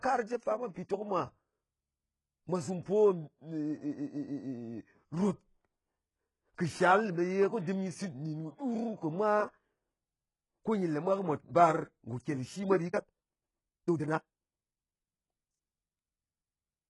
kar jep fa mwa mpìteko mwà su mpò, ròt kɨ shal meye kɨ dɨm nyɨ sìt nɗìn kɨ ɗur kɨ mwa, ko nyɨ lē mwa, ko mwa bar ngò kyelshi mwa ɗi kat, ɗo dɨr na.